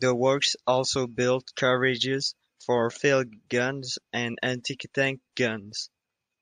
The works also built carriages for field guns and anti-tank guns.